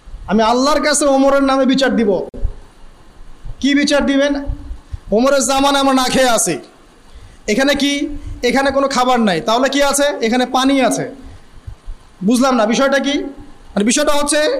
আমি আল্লাহর কাছে ওমরের নামে বিচার দিব কি বিচার দিবেন ওমরের জামান আমরা না খেয়ে আসি এখানে কি এখানে কোনো খাবার নাই তাহলে কি আছে এখানে পানি আছে বুঝলাম না বিষয়টা কি মানে বিষয়টা হচ্ছে